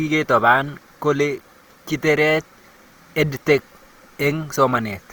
kikitopen kole kitaret EdTech eng' somanet